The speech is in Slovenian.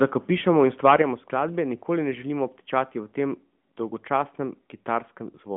ko pišemo in ustvarjamo skladbe, nikoli ne želimo obtičati v tem dolgočasnem kitarskem